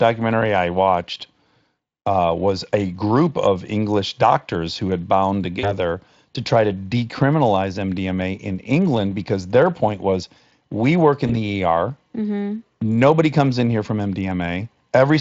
documentary I watched uh, was a group of English doctors who had bound together to try to decriminalize MDMA in England because their point was, we work in the ER. Mm-hmm. Nobody comes in here from MDMA. Every